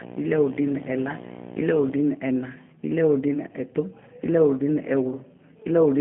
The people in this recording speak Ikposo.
iliɛwlʋdi nɛla, iliɛwlʋdi nɛna, iliɛwlʋdi nɛtɔ, iliɛwlʋdi nɛwlʋ, iliɛwlʋdi